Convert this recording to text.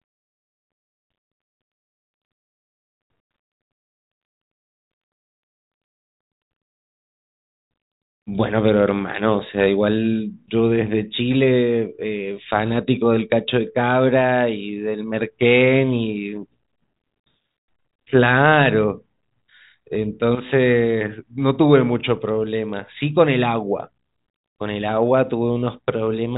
Bueno, pero hermano, o sea, igual yo desde Chile, eh, fanático del cacho de cabra y del merquén y claro, entonces no tuve mucho problema. Sí con el agua. Con el agua tuve unos problemas